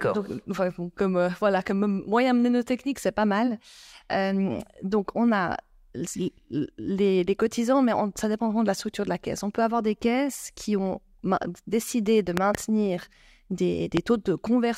comme, euh, voilà, comme moyen ménotechnique, c'est pas mal. Euh, donc, on a les, cotisants, mais ça dépend vraiment de la structure de la caisse. On peut avoir des caisses qui ont décidé de maintenir des, taux de conversion,